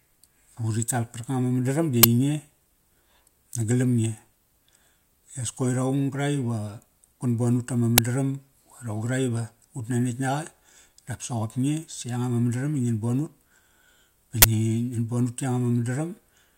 Ba uri tal karkanga ma madaram di ainge. Nagalam nge, i as koir aung karak iva qan bon ut tama madaram, koir aung karak iva ut manetk naqa dap soqop nge si yanga ma madaram i ngin bon ut. Ba ngi, ngin bon ut ti yanga ma madaram.